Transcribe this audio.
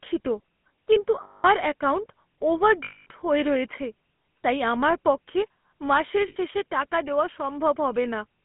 দুঃখিত, কিন্তু আমার অ্যাকাউন্ট ওভারড্রাফ্ট হয়ে রয়েছে, তাই আমার পক্ষে মাসের শেষে টাকা দেওয়া সম্ভব হবে না।